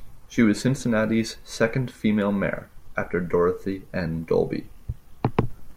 She was Cincinnati's second female mayor, after Dorothy N. Dolbey.